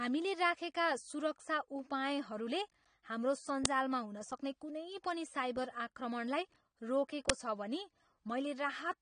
हामीले राखेका सुरक्षा उपायहरूले हाम्रो सञ्जालमा हुनसक्ने कुनै पनि साइबर आक्रमणलाई रोकेको छ भनी मैले राहत